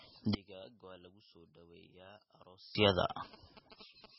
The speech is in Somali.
Digaag waa lagu soo dhaweeyaa aroosyada.